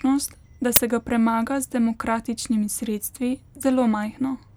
možnost, da se ga premaga z demokratičnimi sredstvi, zelo majhno.